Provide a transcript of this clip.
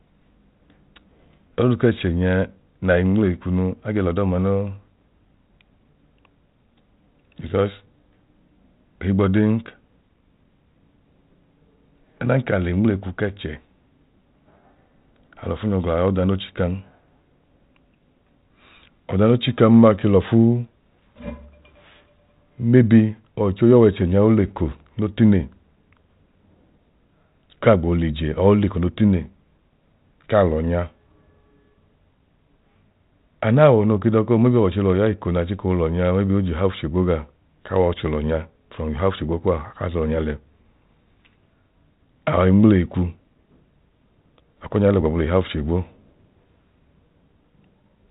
dadoodu kẹẹchẹ nya nai nwuleyikunu agee l'ọdọọma noo because ohigbọdin adan ka le nwuleikwu kẹẹchẹ alọfu nyọ gaa y'ọda no chikan ma ke lọfu maybe ọwọocho yọọ wẹẹchẹ nyaa oleko no tine ka gboo l'ije or oleko no tine kaa lọnya, anaawọ noo ke dọọko maybe ọwọicho luwọ ya eko naa chiko lọnyaa maybe o j'ihayi ofchigwo gaa kaa w'ọcho lọnya from ihayi ofchigwo bọọa kaa lọnya le, a yọi nwuleyikwu akwọnyai lẹ gbọbu l'ihayi ofchigwo